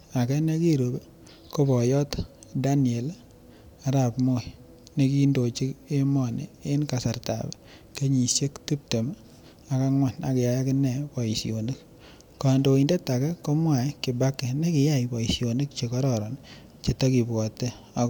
age nekirub ii ko boyot Daniel Arap Moi nekiindochi emoni en kasartab kenyisiek tiptem ak angwan aki kiyai aginee boisionik kandoindet age ko mwai kibaki nekiyai boisionik Che tag kibwate